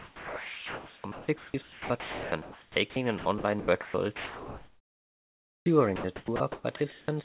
questions from 63 participants taking an online virtual tour. During the tour, participants